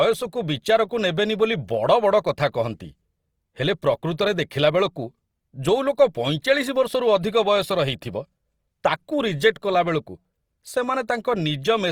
ବୟସକୁ ବିଚାରକୁ ନେବେନି ବୋଲି ବଡ଼ ବଡ଼ କଥା କହନ୍ତି, ହେଲେ ପ୍ରକୃତରେ ଦେଖିଲା ବେଳକୁ, ଯୋଉ ଲୋକ ୪୫ ବର୍ଷରୁ ଅଧିକ ବୟସର ହେଇଥିବ, ତାକୁ ରିଜେକ୍ଟ କଲାବେଳକୁ ସେମାନେ ତାଙ୍କ ନିଜ